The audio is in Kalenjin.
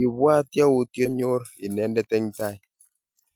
kiipwat yautyet nekikanyor inendet eng tai